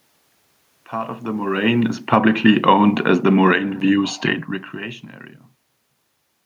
Part of the moraine is publicly owned as the Moraine View State Recreation Area.